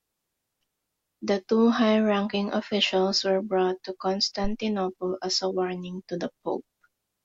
The two high-ranking officials were brought to Constantinople as a warning to the pope.